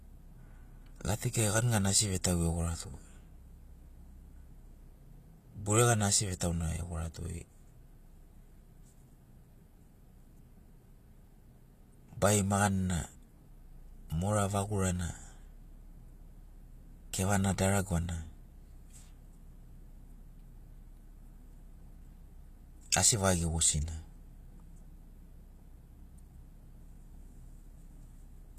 latigai ganigani asi vetau egorato buregana asi vetauna egorato bai maganina mora vagurana kevana daragwana asi vagi gosina